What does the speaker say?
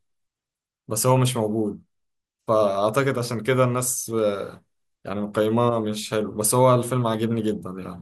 بس هو مش موجود فاعتقد عشان كده الناس آه، يعني مقيماه مش حلو بس هو الفيلم عاجبني جدا يعني